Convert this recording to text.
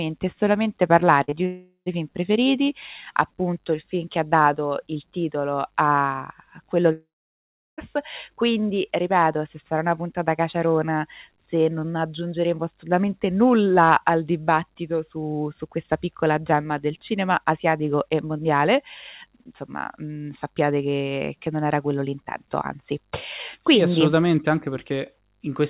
e solamente parlare di uno film preferiti, appunto il film che ha dato il titolo a quello podcast, quindi ripeto, se sarà una puntata caciarona se non aggiungeremo assolutamente nulla al dibattito su, su questa piccola gemma del cinema asiatico e mondiale. Insomma, mh, mm, sappiate che, che, non era quello l'intento, anzi. Quindi... Sì, assolutamente, anche perché in questi